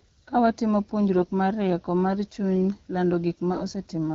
Ka watimo puonjruok mar rieko mar chuny, lando gik ma osetimore,